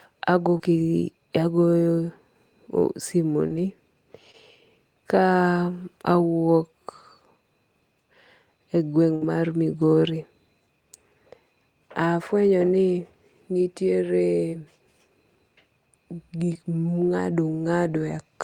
agoyo simo ni. Ka awuok e gweng' mar Migori, afwenyo ni nitiere gik mung'ado ung'ado e